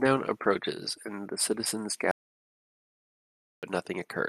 Sundown approaches and the citizens gather but nothing occurs.